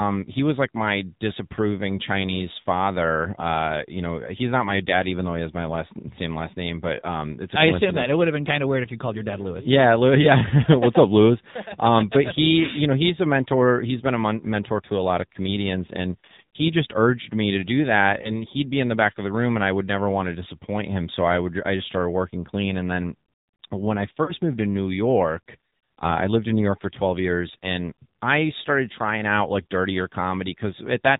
um, he was like my disapproving Chinese father. Uh, you know, he's not my dad, even though he has my last same last name, but um, it's. A I assume that it would have been kind of weird if you called your dad Louis. Yeah, Lou, yeah. What's up, Louis? Um, but he, you know, he's a mentor. He's been a mon- mentor to a lot of comedians, and he just urged me to do that. And he'd be in the back of the room, and I would never want to disappoint him, so I would. I just started working clean, and then when I first moved to New York, uh, I lived in New York for twelve years, and I started trying out like dirtier comedy because at that